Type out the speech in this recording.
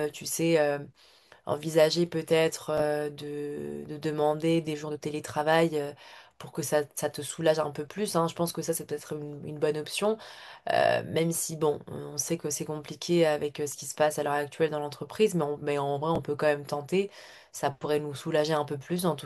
tu sais, euh, envisager peut-être euh, de, de demander des jours de télétravail euh, pour que ça, ça te soulage un peu plus, hein. Je pense que ça, c'est peut-être une, une bonne option. Euh, même si, bon, on sait que c'est compliqué avec euh, ce qui se passe à l'heure actuelle dans l'entreprise, mais, on- mais en vrai, on peut quand même tenter. Ça pourrait nous soulager un peu plus, en tout